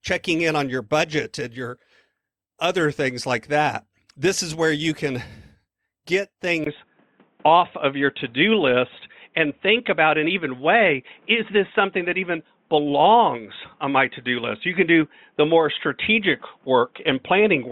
checking in on your budget and your other things like that. This is where you can get things off of your to do list and think about an even way. is this something that even belongs on my to do list. You can do the more strategic work and planning